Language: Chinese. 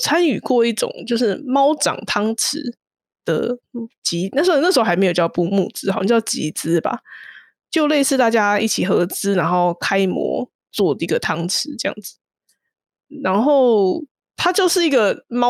参与过一种就是猫掌汤匙的集，那时候那时候还没有叫布募资，好像叫集资吧，就类似大家一起合资，然后开模做一个汤匙这样子。然后它就是一个猫